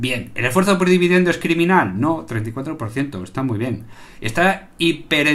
Bien, ¿el esfuerzo por dividendo es criminal? No, 34%, está muy bien. Está